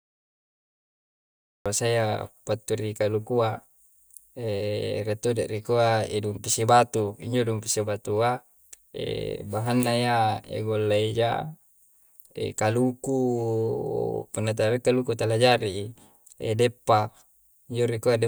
baruasa, baruasayya battu ri kalukua. rie' todo' ri kua dumpi sibatu. Injo dumpi sibatua, bahannayya ya golla eja, ekaluku punna talarie kaluku, tala jari i. E deppa, injo nikua